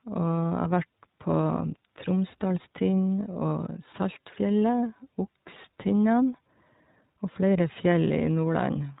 Og jeg har vært på Tromsdalstind, og Saltfjellet, Okstindan, og flere fjell i Nordland,